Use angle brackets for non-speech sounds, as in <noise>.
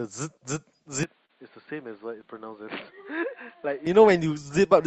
z~ z~ zip is the same as like you pronounce it <laughs> like you know when you sip up the